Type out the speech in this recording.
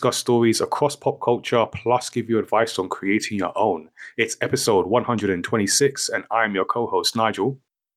discuss stories across pop culture plus give you advice on creating your own. It's episode 126, and I'm your co host, Nigel.